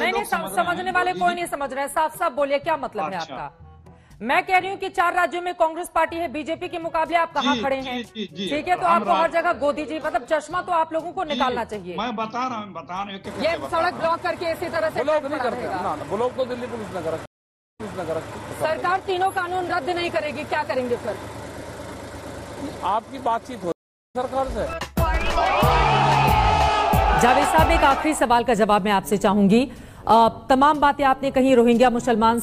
नहीं नहीं समझने वाले कोई नहीं समझ रहे साफ साफ बोलिए क्या मतलब है अच्छा। आपका मैं कह रही हूँ कि चार राज्यों में कांग्रेस पार्टी है बीजेपी के मुकाबले आप कहाँ खड़े हैं ठीक है तो आपको हर जगह गोदी जी मतलब चश्मा तो आप लोगों को निकालना चाहिए मैं बता रहा हूं बता रहे ये सड़क ब्लॉक करके इसी तरह से ब्लॉक नहीं करते ब्लॉक तो दिल्ली पुलिस ने कर सरकार तीनों कानून रद्द नहीं करेगी क्या करेंगे सर आपकी बातचीत हो सरकार से जावेद साहब एक आखिरी सवाल का जवाब मैं आपसे चाहूंगी तमाम बातें आपने कही रोहिंग्या मुसलमान